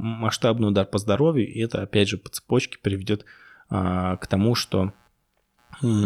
масштабный удар по здоровью, и это, опять же, по цепочке приведет а, к тому, что а,